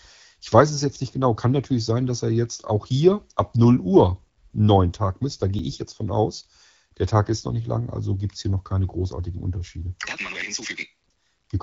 Ich weiß es jetzt nicht genau. Kann natürlich sein, dass er jetzt auch hier ab 0 Uhr einen neuen Tag misst. Da gehe ich jetzt von aus. Der Tag ist noch nicht lang, also gibt es hier noch keine großartigen Unterschiede. Daten manuell hinzufügen. Hier